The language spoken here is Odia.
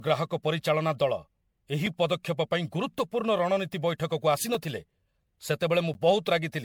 ଗ୍ରାହକ ପରିଚାଳନା ଦଳ ଏହି ପଦକ୍ଷେପ ପାଇଁ ଗୁରୁତ୍ୱପୂର୍ଣ୍ଣ ରଣନୀତି ବୈଠକକୁ ଆସିନଥିଲେ, ସେତେବେଳେ ମୁଁ ବହୁତ ରାଗିଥିଲି।